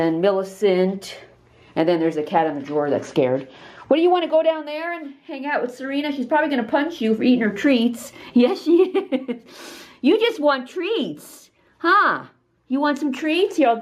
then Millicent, and then there's a cat in the drawer that's scared. What do you want to go down there and hang out with Serena? She's probably going to punch you for eating her treats. Yes, she is. You just want treats, huh? You want some treats? Here, I'll